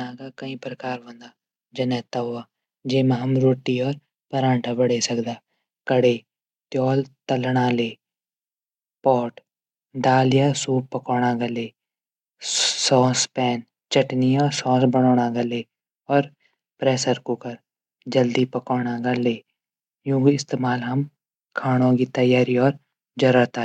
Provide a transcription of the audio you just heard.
कई प्रकार हूदन। तवा जैमा हम रूटी और पंराठा बणै सकद। कडै तलणा लै पॉट दाल या सूप पकौणा तै ले। सॉस पैन अरसा बणौला ले। प्रेसर कुकुर जल्दी पकौणा ले। यूंक इस्तेमाल हम खाणू तैयारी जरूरत